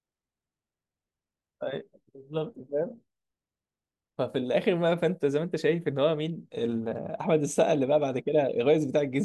طيب، بالظبط فاهم ففي الاخر بقى فانت زي ما انت شايف ان هو مين ال- احمد السقا اللي بقى بعد كده الرئيس بتاع الجزيرة